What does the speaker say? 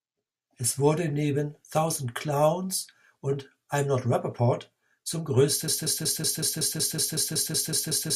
Es wurde neben "Thousand Clowns" und "I’m not Rappaport" zum größten